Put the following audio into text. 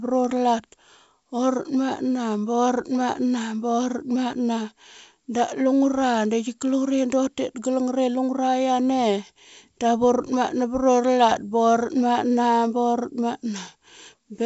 varorlat, oratmatna boratmatna, boratmatna da lungura de tika lungure datit gal ngare lungureyiane dav uratmatna varurlat boratmatna, boratmatna.